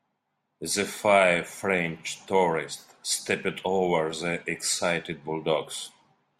The five French tourists stepped over the excited bulldogs.